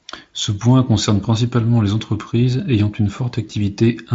Ce point concerne principalement les entreprises ayant une forte activité